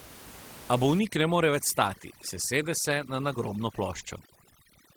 A bolnik ne more več stati, sesede se na nagrobno ploščo.